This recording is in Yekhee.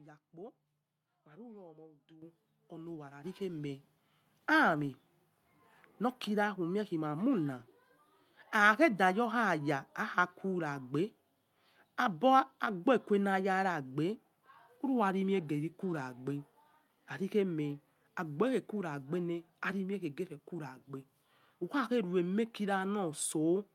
oyakpo iyo ma'udu olowa khari emay a'amin ho kira khima khyena akha gheda yo aya akha khuera gbe, aba agbo khue hyara-egbe lkhwo ara min kuragbe lkhor eme agbo khe kurabel lkhor ara win gheke kumgbe tehan eme ukhaghe reme no kua nosel.